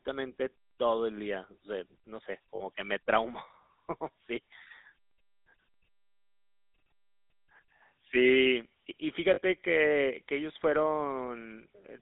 absolutamente todo el día. O sea, no sé, como que me traumo. Sí. Sí, y y fíjate que que ellos fueron el